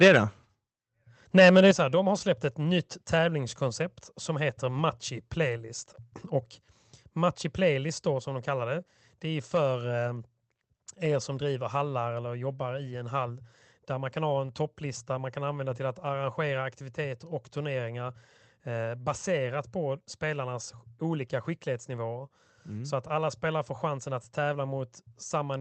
det då? Nej, men det är så här, de har släppt ett nytt tävlingskoncept som heter Matchy Playlist. Och Matchy Playlist då, som de kallar det, det är för eh, er som driver hallar eller jobbar i en hall där man kan ha en topplista man kan använda till att arrangera aktiviteter och turneringar eh, baserat på spelarnas olika skicklighetsnivåer. Mm. Så att alla spelare får chansen att tävla mot samma